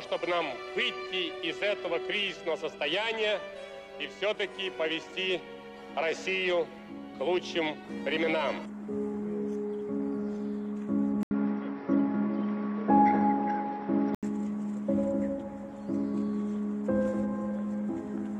чтобы нам выйти из этого кризисного состояния и все-таки повести Россию к лучшим временам.